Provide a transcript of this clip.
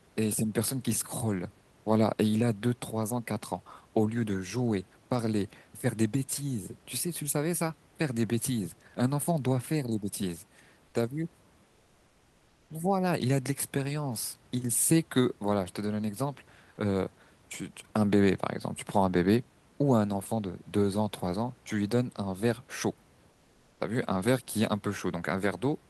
Et c'est une personne qui scrolle. Voilà, et il a deux, trois ans, quatre ans. Au lieu de jouer, parler, faire des bêtises. Tu sais, tu le savais ça? Faire des bêtises. Un enfant doit faire les bêtises. T'as vu? Voilà, il a de l'expérience. Il sait que, voilà, je te donne un exemple. Euh, tu- tu- un bébé, par exemple, tu prends un bébé ou un enfant de deux ans, trois ans, tu lui donnes un verre chaud. T'as vu, un verre qui est un peu chaud, donc un verre d'eau,